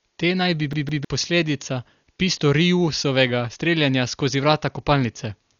Te naj bi posledica Pistoriusovega streljanja skozi vrata kopalnice.